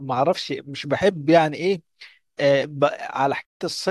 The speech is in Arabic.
ما أعرفش مش بحب يعني إيه آه، ب- على حكاية الصفة